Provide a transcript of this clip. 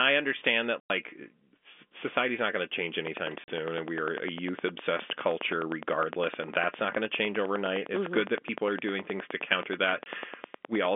I understand that like society's not going to change anytime soon and we are a youth obsessed culture regardless and that's not going to change overnight it's mm-hmm. good that people are doing things to counter that we all